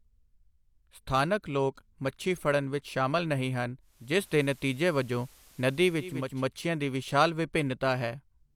ਸਥਾਨਕ ਲੋਕ ਮੱਛੀ ਫੜਨ ਵਿੱਚ ਸ਼ਾਮਲ ਨਹੀਂ ਹਨ, ਜਿਸ ਦੇ ਨਤੀਜੇ ਵਜੋਂ ਨਦੀ ਵਿੱਚ ਮੱਛੀਆਂ ਦੀ ਵਿਸ਼ਾਲ ਵਿਭਿੰਨਤਾ ਹੈ।